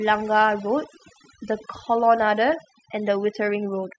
Blangah Road The Colonnade and the Wittering Road